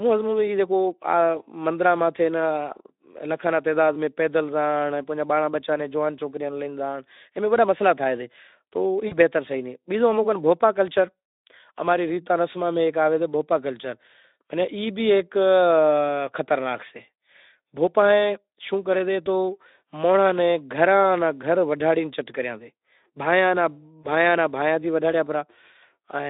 ہوں اوس تماں رو اگنی کاٹ کریش اگر نہیں آلو تو عام مانڑوں نوں ہوں اگنی کاٹ نہیں آلوں، تو تاراڈے کہے کہ راجا ہریچند جانشی زو تو سہی سے کونڑ، جے نوں تمیں دکھشنڑا مانگے ریا سو ای سے کونڑ؟ ای تمارو ای ڈیچرو سے آن تمارا ئی ڈیچرا نیں آز دنیا تھی زاتو ریو سے این اینے ہگایا آرو کرے آز تمیں دکھشنڑا مانگو را سو، تو راجا ہریچند ڈیکھے کہے تو تاراڈیو اتا رے مانڑو زے دھرم کریو ای کرتوے سے کرتوے زے کناں ہوں نوکر سوں زے کناں ہوں ریو سوں زے نیں ماں نیں خرید کریو سے ای ماں رو مالک سے ای کہیسے خرید کر تو ای ماں رو فرض بنڑے گیو۔ آن فرض ماں نے فرض ماں کو کوتاہی نہیں کروں، تمیں مناں دکھشنا آلشو تو موں مانڑا ناں ہڑگائیس نکے نہیں ہڑگاواں پسے تاراڈے شوں کرے سے پوتانوں وائلو ہوسے ای وائلو پھاڑے ان راجا ہریچند ناں آلے سے اے راجا ہریچند ہوے آلو تمای دکھشنڑا ہوے مڑو نے